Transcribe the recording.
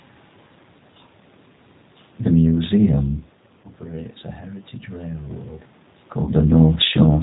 The museum operates a heritage railroad called the North Shore